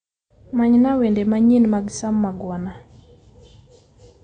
manyna wende manyien mag sam magwana